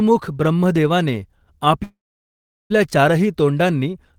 चतुर्मुख ब्रह्मदेवाने आपल्या चारही तोंडांनी